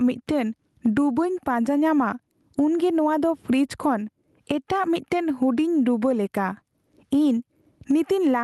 ᱢᱤᱫᱴᱟᱝ ᱰᱩᱵᱟᱹᱧ ᱯᱟᱸᱡᱟ ᱧᱟᱢᱟ, ᱩᱱᱜᱮ ᱱᱚᱣᱟ ᱫᱚ ᱯᱷᱨᱤᱡᱽ ᱠᱷᱚᱱ ᱮᱴᱟᱜ ᱢᱤᱫᱴᱟᱝ ᱦᱩᱰᱤᱧ ᱰᱩᱵᱟᱹ ᱞᱮᱠᱟ ᱾ ᱤᱧ ᱱᱤᱛᱤᱧ